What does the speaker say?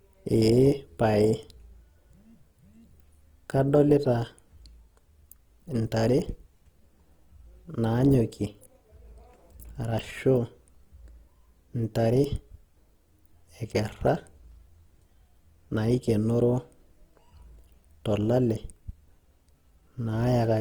ee pae, kadolita intare naanyokie arashu intare ekera, naikenoro tolale, naayakaki